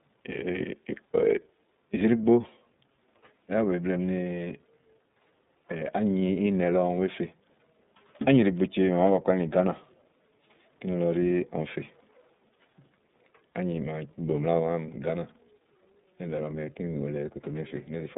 ìzrigbo, yá bèe bleèmì ni ányi íìnnɛ lɔ ɔmi wè fe ányi ɖìigbo cee màa ba kpalí ni gàánà kìni lɔ ɛɖí ɔmi fè ányi màa komlàówo ámi Gàánà íì ɖe ze ɔmi kínì lɔ kòtè ɔmi wè te ínè ze tèe